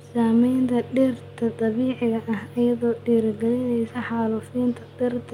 Saamaynta dhirta dabiiciga ah iyadoo dhiirigelinaysa xaalufinta dhirta